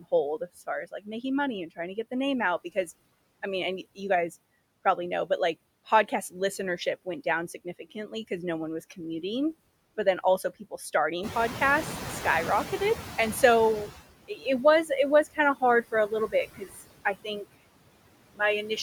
hold as far as like making money and trying to get the name out because, I mean, and you guys probably know, but like podcast listenership went down significantly because no one was commuting but then also people starting podcasts skyrocketed. And so it was it was kind of hard for a little bit because I think my initial